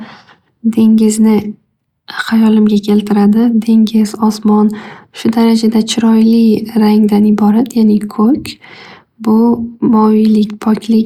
dengizni hayolimga keltiradi. Dengiz osmon shu darajada rangdan iborat yani ko'k bu moviylik poklik